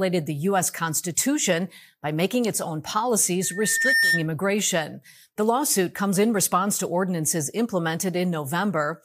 the U.S. Constitution by making its own policies restricting immigration. The lawsuit comes in response to ordinances implemented in November.